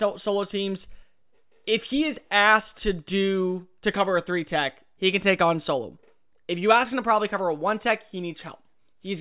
so- solo teams. If he is asked to do to cover a three tech, he can take on solo. If you ask him to probably cover a one tech, he needs help. He's